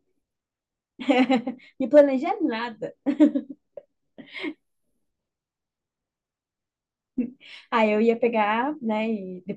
me planejar nada. Aí eu ia pegar, né, e